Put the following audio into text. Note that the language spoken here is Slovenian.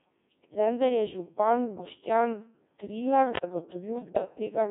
Vendar je župan Boštjan Trilar zagotovil, da tega